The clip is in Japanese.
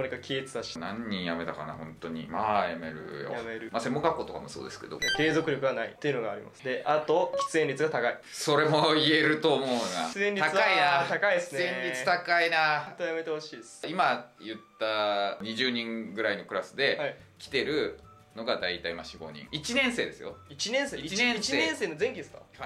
にか消えてたし。何人辞めたかな、本当に。まあ、辞めるよ。辞める。まあ、専門学校とかもそうですけど。継続力がないっていうのがあります。で、あと、喫煙率が高い。それも言えると思うな。喫煙率高いな。高いですね。喫煙率高いな。やめてほしいです。今言った20人ぐらいのクラスで来てるのが大体まあ45人1年生ですよ1年生一年生一年生の前期ですか